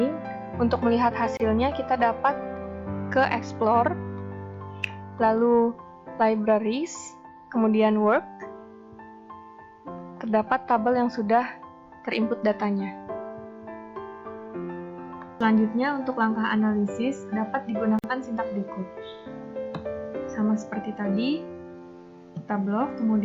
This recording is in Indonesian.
Untuk melihat hasilnya kita dapat ke explore, lalu libraries, kemudian work, terdapat tabel yang sudah terinput datanya. Selanjutnya, untuk langkah analisis dapat digunakan sintak berikut, Sama seperti tadi, kita blok,